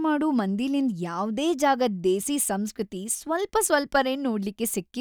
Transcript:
ಮಾಡೂ ಮಂದಿಲಿಂದ್ ಯಾವ್ದೇ ಜಾಗದ್‌ ದೇಸೀ ಸಂಸ್ಕೃತಿ ಸ್ವಲ್ಪ್‌ಸ್ವಲ್ಪರೆ ನೋಡ್ಲಿಕ್ಕಿ